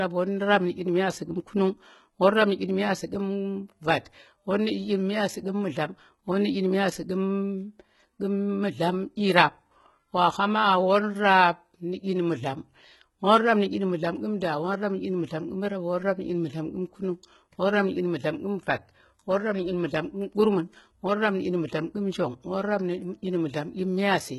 rap, won rap nu̱ ɗyin mut ƙu̱m kunung won rap nu̱ ɗyin mut ƙu̱m vat, won rap nu̱ ɗyin mut ƙu̱m gurmun, won rap nu̱ ɗyin mut ƙu̱m njong, won rap nu̱ ɗyin mut ƙu̱m mut, won rap nu̱ ɗyin mut ƙu̱m myaasi, won rap nu̱ ɗyin mut ƙu̱m mu̱dlam, won rap nu̱ ɗyin mut ƙu̱m myaasi, won rap nu̱ ɗyin mut ƙu̱m mu̱dlam wa khama won rap nu̱ ɗyin myaasi, won rap nu̱ ɗyin myaasi ƙu̱m da, won rap nu̱ ɗyin myaasi ƙu̱m rap, won rap nu̱ ɗyin myaasi ƙu̱m kumung, won rap nu̱ ɗyin myaasi ƙu̱m vat, won rap nu̱ ɗyin myaasi ƙu̱m mu̱dlam, won nu̱ ɗyin myaasi ƙu̱m mu̱dlam, wa khama won rap nu̱ ɗyin mu̱dlam won rap nu̱ ɗyin mu̱dlam ƙu̱m da, won rap nu̱ ɗyin mu̱dlam ƙu̱m rap, won rap nu̱ ɗyin mu̱dlam ƙu̱m kunung, won rap nu̱ ɗyin mu̱dlam ƙu̱m vat, won rap nu̱ ɗyin mu̱dlam ƙu̱m gurmun, won rap nu̱ ɗyin mu̱dlam ƙu̱m njong, won rap nu̱ ɗyin mudlam kum myaasi,